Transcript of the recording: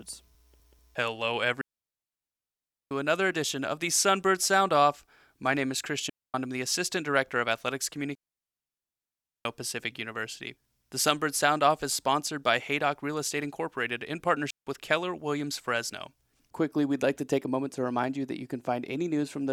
Hello, everybody, to another edition of the Sunbird Sound Off my name is Christian Bond. I'm the Assistant Director of Athletics Communications Pacific University. The Sunbird Sound Off is sponsored by Haydock Real Estate Incorporated in partnership with Keller Williams Fresno. Quickly, we'd like to take a moment to remind you that you can find any news from the